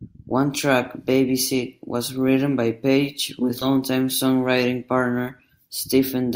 One track, "Baby Seat", was written by Page with longtime songwriting partner, Stephen